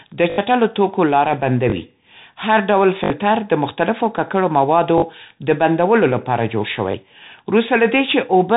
د چټلو توکو لاره بندوي. هر ډول فلټر د مختلفو ککړو موادو د بندولو لپاره جوړ شوی. وروسته له دې چې اوبه